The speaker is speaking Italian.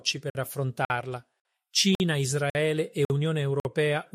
per affrontarla. Cina, Israele e Unione Europea,